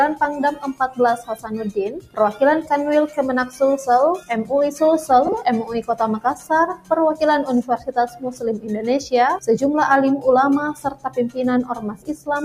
Pangdam 14 Hasanuddin, perwakilan Kanwil Kemenak Sulsel, MUI Sulsel, MUI Kota Makassar, perwakilan Universitas Muslim Indonesia, sejumlah alim ulama, serta pimpinan ormas Islam